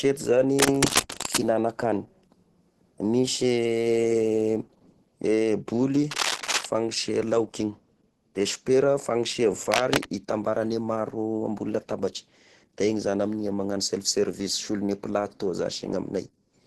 lasety zany fihinan-kany, misy e boly fagnisie laoky igny, de sopera fagnisie vary itambarany e maro ambony latabatry, de igny zany amin'igny magnano self service, solon'gne plateau zasy igny aminay.